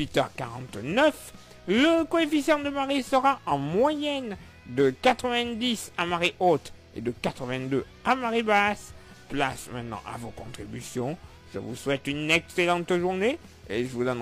18h49. Le coefficient de marée sera en moyenne de 90 à marée haute et de 82 à marée basse place maintenant à vos contributions. Je vous souhaite une excellente journée et je vous donne